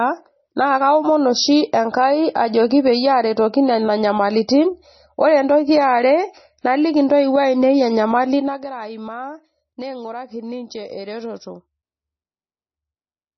naa kaomon oshi Enkai ajoki peyie aaretoki nena nyamalitin ore entoki e are naliki intoiwuo ainei enyamali nagira aimaa naing'uraki ninche eretoto.